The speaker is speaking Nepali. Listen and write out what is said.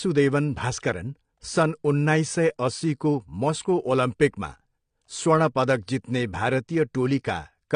वासुदेवन भास्करन सन् उन्नाइस सय अस्सीको मस्को ओलम्पिकमा स्वर्ण पदक जित्ने भारतीय टोलीका